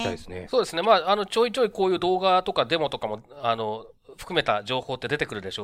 たいですね。そうですね。まあ、あの、ちょいちょいこういう動画とかデモとかも、あの、含めた情報って出てくるでしょ